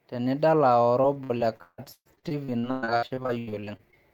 tenidala oora obo le cats steven naa kashipayu oleng'